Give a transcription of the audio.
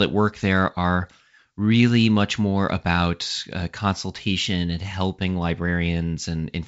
that work there are really much more about uh, consultation and helping librarians and